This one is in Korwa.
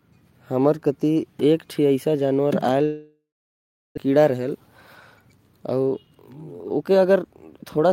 उपर